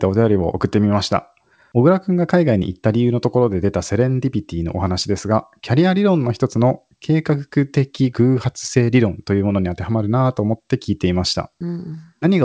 てお便りを送ってみました。小倉くんが海外に行った理由のところで出たセレンディピティのお話ですが、キャリア理論の一つの計画的偶発性理論というものに当てはまるなと思って聞いていました。うん、何が